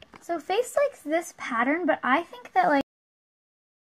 So Faith likes this pattern, but I think that, like, would